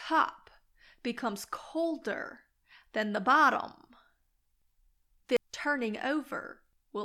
top becomes colder than the bottom, this turning over will